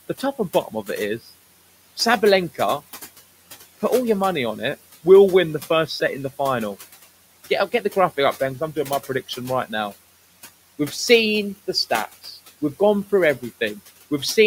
The top and bottom of it is Sabalenka, put all your money on it, will win the first set in the final. Get, get the graphic up, Ben, because I'm doing my prediction right now. We've seen the stats, we've gone through everything, we've